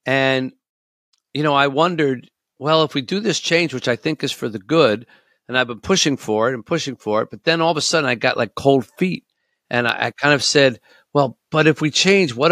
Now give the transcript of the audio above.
And, you know, I wondered, well, if we do this change, which I think is for the good, and I've been pushing for it and pushing for it, but then all of a sudden I got like cold feet. And I, I kind of said, well, but if we change, what